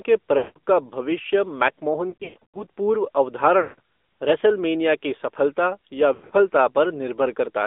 के प्रयोग का भविष्य मैकमोहन की अभूतपूर्व अवधारणा, रेसलमेनिया की सफलता या विफलता पर निर्भर करता